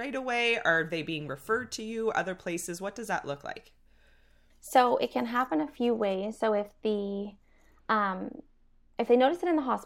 right away? Are they being referred to you other places? What does that look like? So it can happen a few ways. So if the um, if they notice it in the hospital